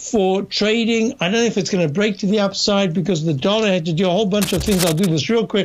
for trading. I don't know if it's going to break to the upside because the dollar had to do a whole bunch of things. I'll do this real